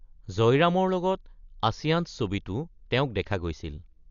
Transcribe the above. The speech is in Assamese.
জয়ৰামৰ লগত আচয়ান্স ছবিতো তেওঁক দেখা গৈছিল।